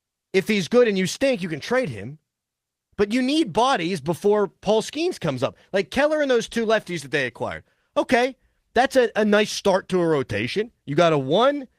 If he's good and you stink, you can trade him. But you need bodies before Paul Skenes comes up. Like Keller and those two lefties that they acquired. Okay, that's a, a nice start to a rotation. You got a one